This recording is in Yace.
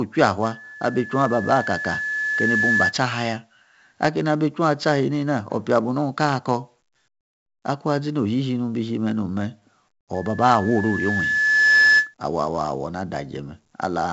chua fa abeichwong ababa ka ka keini ba cha cha ya. akeini abeichung aba ycha ha eineina. opia bu nong ikor eineina opiabu nong ikor akor?akubi oshi shi nungshi me’ nom me. oba ba wo'orio riong ya. awa woor na daje me'. alia